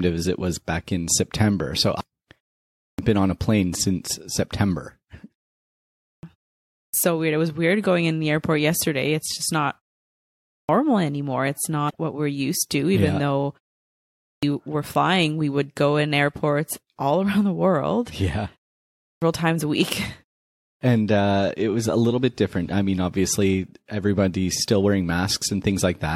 to visit was back in September. So been on a plane since September. so weird. It was weird going in the airport yesterday. It's just not normal anymore. It's not what we're used to, even yeah. though we were flying, we would go in airports all around the world. Yeah. times a week. And uh, it was a little bit different. I mean, obviously, everybody's still wearing masks and things like that.